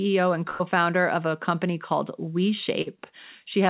CEO and co founder of a company called WeShape. She